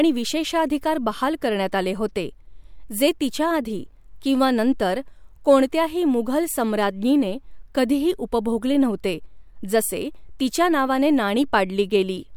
आणि विशेषाधिकार बहाल करण्यात आले होते, जे तिच्या आधी किंवा नंतर कोणत्याही मुघल सम्राज्ञीने कधीही उपभोगले नव्हते, जसे तिच्या नावाने नाणी पाडली गेली.